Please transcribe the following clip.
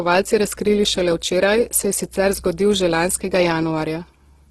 preiskovalci razkrili šele včeraj, se je sicer zgodil že lanskega januarja.